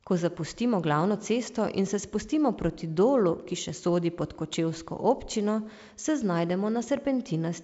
Ko zapustimo glavno cesto in se spustimo proti Dolu, ki še sodi pod kočevsko občino, se znajdemo na serpentinasti